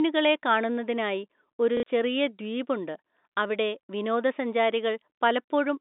കാണുന്നതിനായി ഒരു ചെറിയ ദ്വീപ് ഉണ്ട്, അവിടെ വിനോദസഞ്ചാരികൾ പലപ്പോഴും